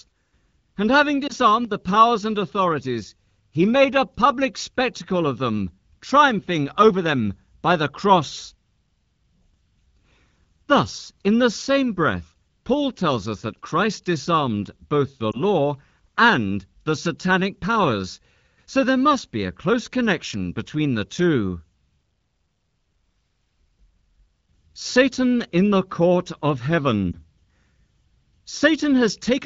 And having disarmed the powers and authorities, he made a public spectacle of them, triumphing over them by the cross. Thus, in the same breath, Paul tells us that Christ disarmed both the law and the satanic powers, so there must be a close connection between the two. Satan in the Court of Heaven. Satan has taken